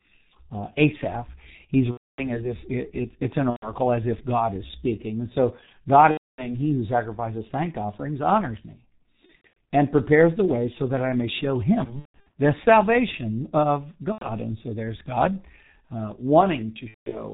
uh, Asaph, he's if it, it, it's an oracle, as if God is speaking. And so God He who sacrifices thank offerings honors me and prepares the way so that I may show him the salvation of God. And so there's God uh, wanting to show